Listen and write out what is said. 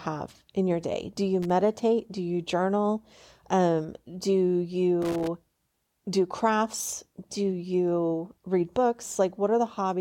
have in your day? Do you meditate? Do you journal? Um, do you do crafts? Do you read books? Like, what are the hobbies